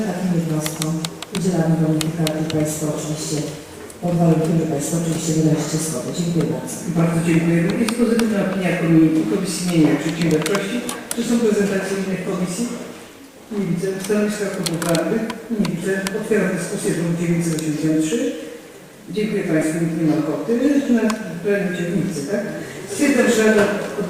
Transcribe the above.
takim jednostkom udzielamy bonifikatu Państwo oczywiście pod warunkiem, że Państwo oczywiście wyraźcie zgodę. Dziękuję bardzo. Bardzo dziękujemy. Jest pozytywna opinia Komisji, komisji Mienia Przedsiębiorczości. Czy są prezentacje innych komisji? Nie widzę. Stanowiska kontrarnych? Nie widzę. Otwieram dyskusję w 983. Dziękuję Państwu, nikt nie ma koty. Projektu dziennicy, tak? Stwierdzam, że